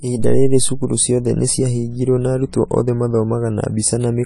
ihinda rĩrĩ cukuru ciothe nĩciahingirwo na arutwo othe mathomaga na mbica na